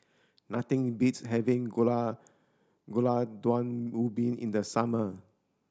nothing beats having Gulai Gulai Daun Ubi in the summer